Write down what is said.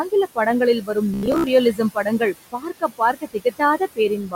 ஆங்கில படங்களில் வரும் நியோ ரீயலிஸம் படங்கள் பார்க்க பார்க்க திகட்டாத பேரின்பம்